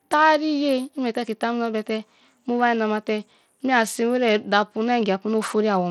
tariye imiete ke tamuno bete̦ mu wari nama te, mi asi̱n wirè da apu na ingi apu na ofori awo̱ma